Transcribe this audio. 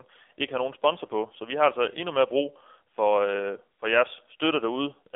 ikke har nogen sponsor på, så vi har altså endnu mere brug for, øh, for jeres støtte derude.